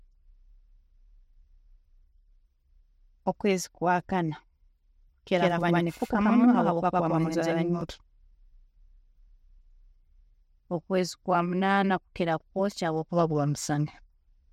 Okweezi kwa kana, kukira kuba nikufuka muno habwokuba kubamu enjura nyingi, okweezi kwa munaana kukira kwokya habwokuba guba musana